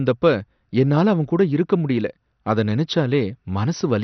இருந்தப்ப என்னால அவன் கூட இருக்க முடியல, அத நினைச்சாலே மனசு